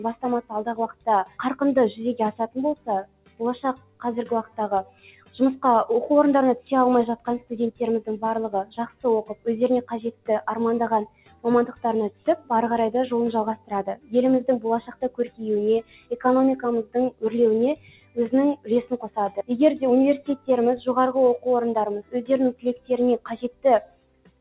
бастамасы алдағы уақытта қарқынды жүзеге асатын болса болашақ қазіргі уақыттағы жұмысқа оқу орындарына түсе алмай жатқан студенттеріміздің барлығы жақсы оқып өздеріне қажетті армандаған мамандықтарына түсіп ары қарай да жолын жалғастырады еліміздің болашақта көркеюіне экономикамыздың өрлеуіне өзінің үлесін қосады егер де университеттеріміз жоғарғы оқу орындарымыз өздерінің түлектеріне қажетті